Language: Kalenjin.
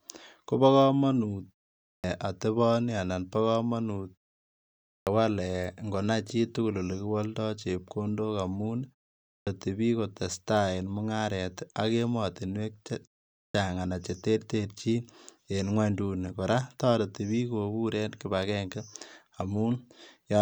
Kobo komonut ngonai chutugul olekiwoldo chepkondok amun toreti biik kotesetai en mung'aret ak emotinwek chechang' anan chereterchin en kwonduni . kora kinmbajenge amun yon